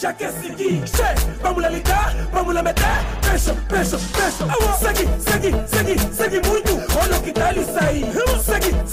já quer seguir. Che, vamos lá ligar, vamos lá meter. Fecha, fecha, fecha. segue, segue, segue, segue muito. Olha o que tá ali sair. Segue,